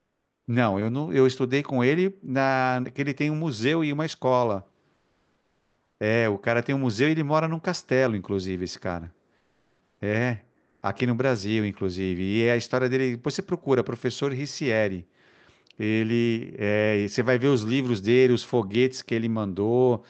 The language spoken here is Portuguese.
Não, eu não, eu estudei com ele na, que ele tem um museu e uma escola. É, o cara tem um museu e ele mora num castelo, inclusive, esse cara. Aqui no Brasil, inclusive. E é a história dele. Depois você procura, professor Ricieri. Ele, é, e você vai ver os livros dele, os foguetes que ele mandou.